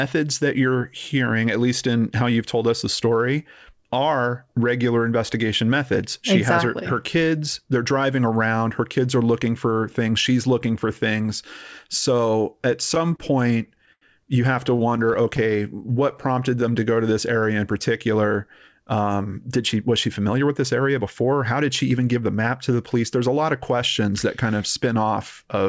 methods that you're hearing, at least in how you've told us the story, are regular investigation methods. She exactly. has her, her kids, they're driving around, her kids are looking for things, she's looking for things. So at some point, you have to wonder okay, what prompted them to go to this area in particular? Um, did she was she familiar with this area before? How did she even give the map to the police? There's a lot of questions that kind of spin off